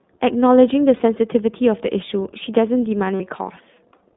acknowledging the sensitivity of the issue she doesn't demand recourse